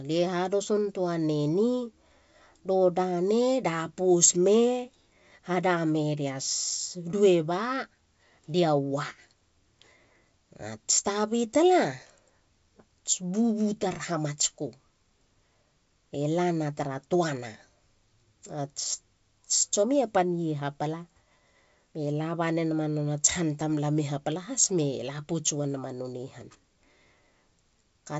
Adie hadoson tua neni. do dane. da pousme hada me dias dueba dia wa! Nats tabi talats. bubu tar hamatsku. elana tara tuana. Ats tsomie panye hapala. me labanenamats han tamtam i hapala has me lapots wanana nonei han.